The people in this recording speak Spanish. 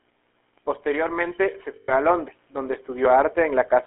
Posteriormente, se fue a Londres, donde estudió arte en la casa